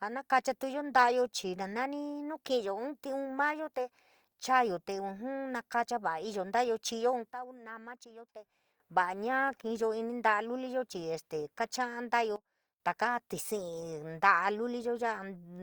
Ja nakachatuyo nta’ayo chii nani nuu ki’iyo inn tiun mayo te chaayo te ujun nokacha va ‘a iyo nta’ayo chi’iyo inn ta’a luliyo chii este kachaa nta’ayo taka tísí nta’a luliyo ya’a